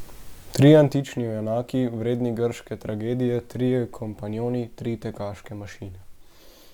Trije antični junaki, vredni grške tragedije, trije kompanjoni, tri tekaške mašine.